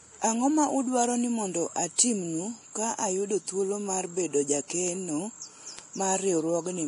ang'o ma udwaro ni mondo atimnu ka ayudo thuolo mar bedo jakeno mar riwruogni